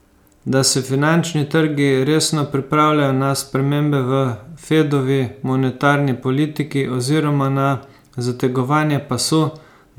Da se finančni trgi resno pripravljajo na spremembe v Fedovi monetarni politiki oziroma na zategovanje pasu,